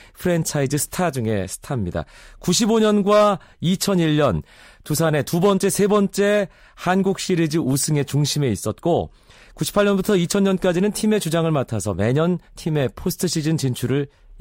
프랜차이즈 스타 중에 스타입니다. 95년과 2001년 두산의 두 번째, 세 번째 한국 시리즈 우승의 중심에 있었고 98년부터 2000년까지는 팀의 주장을 맡아서 매년 팀의 포스트 시즌 진출을